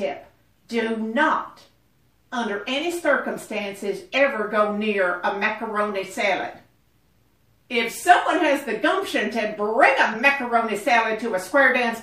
tip. Do not, under any circumstances, ever go near a macaroni salad. If someone has the gumption to bring a macaroni salad to a square dance